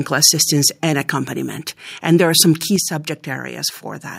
assistance and accompaniment. And there are some key subject areas for that.